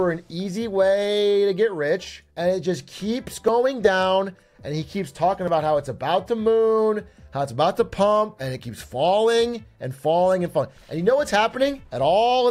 an easy way to get rich. And it just keeps going down. And he keeps talking about how it's about to moon, how it's about to pump, and it keeps falling and falling and falling. And you know what's happening? At all of